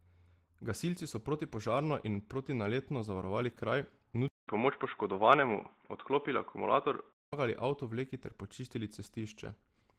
Gasilci so protipožarno in protinaletno zavarovali kraj, nudili pomoč poškodovanemu, odklopili akumulator, pomagali avtovleki ter počistili cestišče.